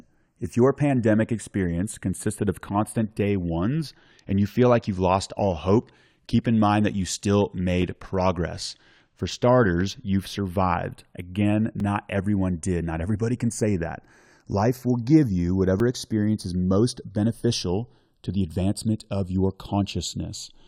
if your pandemic experience consisted of constant day ones and you feel like you've lost all hope, keep in mind that you still made progress. For starters, you've survived. Again, not everyone did. Not everybody can say that. Life will give you whatever experience is most beneficial to the advancement of your consciousness.